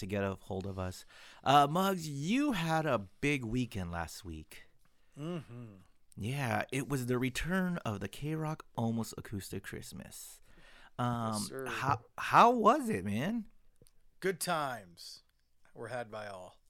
to get a hold of us. Uh, you had a big weekend last week. Mm-hmm. Yeah, it was the return of the KROQ Almost Acoustic Christmas. Um, yes, how how was it, man? Good times were had by all.